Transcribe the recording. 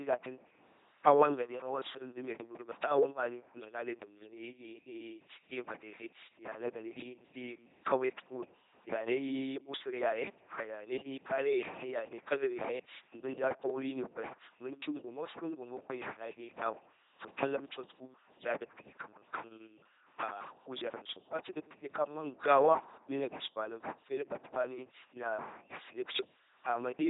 daten, awan gade awansəran də maiduguri bata awan bani əmdan anayi dai ii baderi, yana gani ii kaweeta kuwun, yanee ii wusər yaye, yaneii karayee ya ye, yanee kazr ya ye, əmdan jaa pawali, no kwaya mintin gumo səran gumo kwan ya nai ii dawun. to talla əmcotku jaa dən tədyəkəman kan wujəramso kwaci dən tədyə kəman gawa miina gaskwaləm gakfe nabatam bani na azək cim amma ii